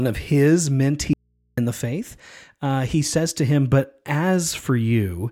of his mentees in the faith, uh, he says to him, But as for you,